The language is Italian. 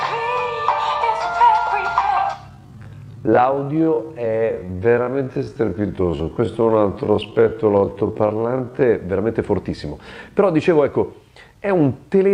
L'audio è veramente strepitoso, questo è un altro aspetto l'altoparlante veramente fortissimo. Però dicevo, ecco, è un